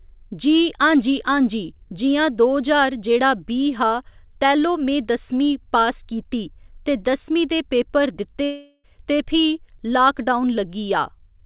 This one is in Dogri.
जी हांजी हांजी जि'यां दो ज्हार जेह्ड़ा बीह् हा तैह्‌लो में दसमीं पास कीती ते दसमीं दे पेपर दित्ते ते फ्ही लोकडाउन लग्गी आ